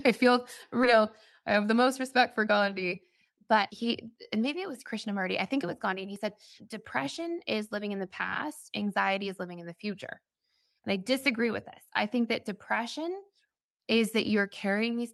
feel know, I have the most respect for Gandhi, but he, maybe it was Krishnamurti, I think it was Gandhi, and he said, Depression is living in the past, anxiety is living in the future. And I disagree with this. I think that depression is that you're carrying these